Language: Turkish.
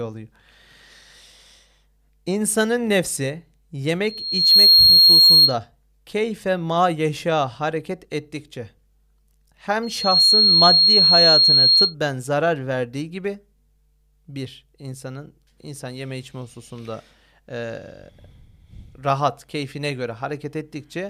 oluyor. İnsanın nefsi yemek içmek hususunda keyfe ma yaşa hareket ettikçe hem şahsın maddi hayatına tıbben zarar verdiği gibi bir insanın insan yeme içme hususunda e, rahat, keyfine göre hareket ettikçe